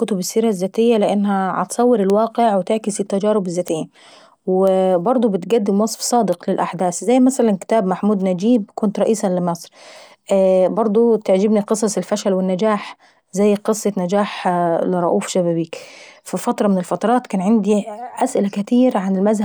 كتب السيرة الذاتية لانها بتعكس الواقع وتصور التجارب الذاتيي. وا برضه بتقدم وصف صادق للاحداث زي مثلا كتاب محمود نجيب " كنت رئيسا لمصر"، برضه تعجبي قصص الفشل والنجاح زي قصة " نجاح" لرؤوف شبابيك. في فترة من الفترات كان عيندي أسئلة كاتير عن المذهب